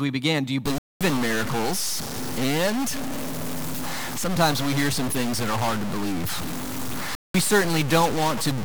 we began, do you believe in miracles? And sometimes we hear some things that are hard to believe. We certainly don't want to